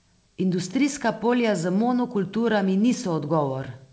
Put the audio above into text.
Industrijska polja z monokulturami niso odgovor.